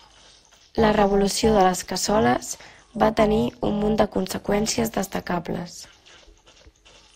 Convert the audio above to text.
La Revolució de les Cassoles va tenir un munt de conseqüències destacables.